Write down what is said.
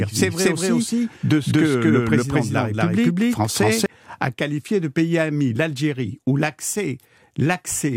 interdit. C'est vrai aussi de ce que le président de la République français a qualifié de pays amis, l'Algérie, où l'accès l'accès,